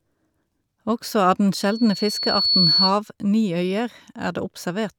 Også av den sjeldne fiskearten "hav-niøyer" er det observert